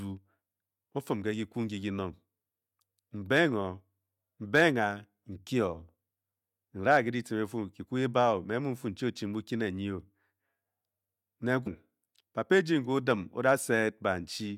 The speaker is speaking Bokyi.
ofum ke ki ku-nuai kinong na a’ nki ó nva'c ke didyme nfu ki ku kuba o me mu fu n chi bukee neeyio, ne nku papa eji ko dim o da sed ba nch